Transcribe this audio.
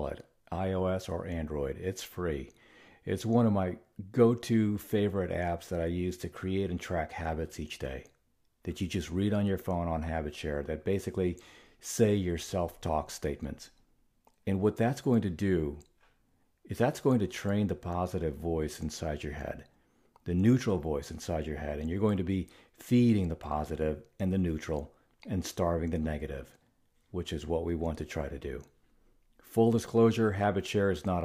it, iOS or Android. It's free. It's one of my go to favorite apps that I use to create and track habits each day that you just read on your phone on HabitShare that basically say your self talk statements. And what that's going to do is that's going to train the positive voice inside your head the neutral voice inside your head, and you're going to be feeding the positive and the neutral and starving the negative, which is what we want to try to do. Full disclosure Habit Share is not